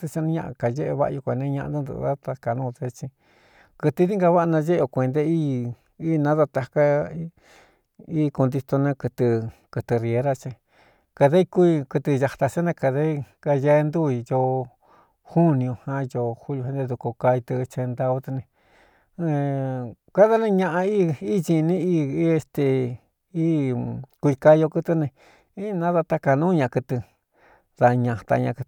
sani ñaꞌa kaéꞌe váꞌa io kuente ñaꞌa ntɨntɨꞌɨ̄ dátaka núu dɨ tsin kɨtɨ dií nga váꞌa nañéꞌ o kueꞌnte íi í nadá taka í kuntito nɨ kɨtɨ kɨtɨ rierá ca kādā ikú i kɨtɨ ñadā sé né kāda i kañae ntúu oo júni u ján ñoo júñūé nté duku kai tɨ csentaú tɨ ne kada nɨ ñaꞌa íñinni íi i éste kui kayo kɨtɨ́ ne íinadatáka núu ñakɨtɨn da ñata ña kɨ̄tɨ